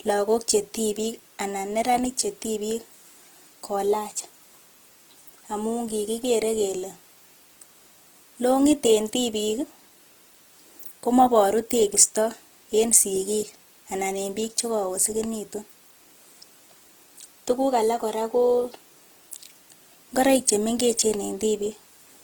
lagok che tibik anan neranik che tibik kolach amun kigikere kele long'it en tibik komoboru tekisto en sigik anan en biik che kagoosegitun. Tuguk alak ko ngoroik che mengechen en tibik,